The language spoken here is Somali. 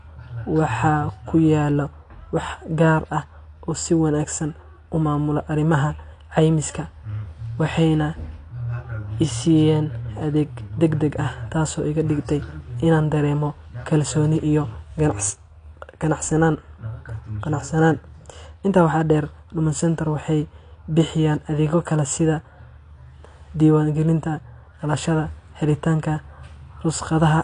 waxaa ku yaalla waax gaar ah oo si wanaagsan u maamula arrimaha caymiska, waxayna i siiyeen adeeg degdeg ah, taasoo iga dhigtay inaan dareemo kalsooni iyo qanacsanaan. Intaa waxaa dheer, Huduma Centres waxay bixiyaan adeegyo kale sida diiwaangelinta dhalashada, helitaanka rukhsadaha